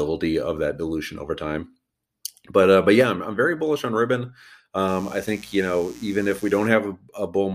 of that dilution over time. But, uh, but yeah, I'm, I'm very bullish on ribbon. Um, I think, you know, even if we don't have a, a bull